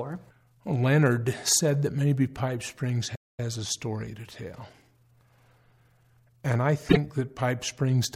Leonard said that maybe Pipe Springs has a story to tell. And I think that Pipe Springs